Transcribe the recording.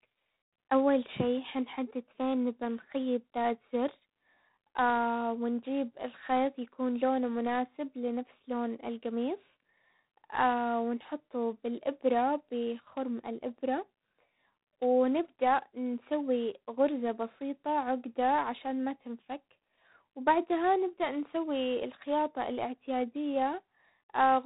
اول شي حنحدد فين نبا نخيط ذات زر ونجيب الخيط يكون لونه مناسب لنفس لون القميص ونحطه بالابرة، بخرم الابرة، ونبدأ نسوي غرزة بسيطة، عقدة عشان ما تنفك، وبعدها نبدأ نسوي الخياطة الاعتيادية، غرزة